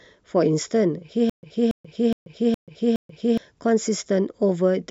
for instance he consistent over the